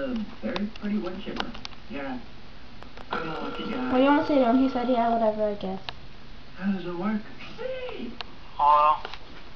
a very pretty wood chipper. Yeah. What do you want to say to him? He said, yeah, whatever, I guess. How does it work? Hello?